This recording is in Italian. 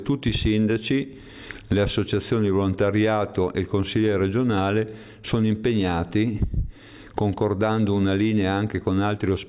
tutti i sindaci, le associazioni di volontariato e il consigliere regionale sono impegnati concordando una linea anche con altri